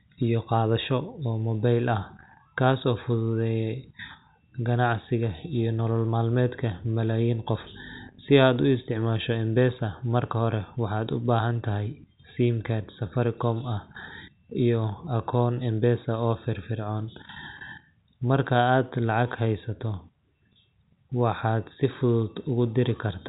iyo qaadasho oo mobile ah, kaas oo fududeeya ganacsiga iyo nolol maalmeedka malaayiin qof. Si aad u isticmaasho M-Pesa, marka hore waxaad ubaahantahay sim card Safaricom ah iyo akoon M-Pesa oo firfircoon. Marka aad lacag haysato, waxaad si fudud ugu diri kartaa